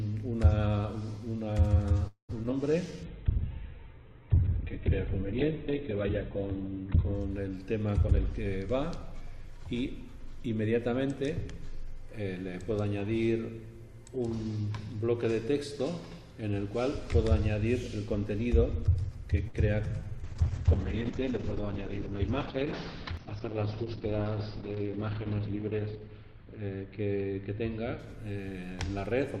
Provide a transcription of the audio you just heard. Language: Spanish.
nombre que crea conveniente, que vaya con, el tema con el que va y inmediatamente eh, le puedo añadir un bloque de texto en el cual puedo añadir el contenido que crea conveniente, le puedo añadir una imagen, hacer las búsquedas de imágenes libres eh, que, tenga eh, en la red o